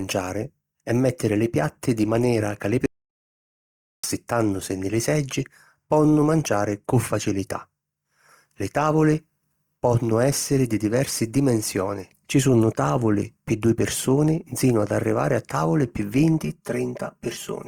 manciari e mèttiri li piatti di manera ca li assittànnusi nni li seggi, ponnu manciari cu facilità. Li tàvuli ponnu èssiri di diversi dimensioni. Ci sunnu tàvuli pi dui pirsuni nsinu ad arrivari a tàvuli pi vinti - trenta pirsuni.